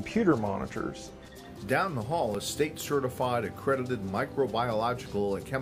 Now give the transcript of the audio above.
computer monitors. Down the hall, a state certified accredited microbiological and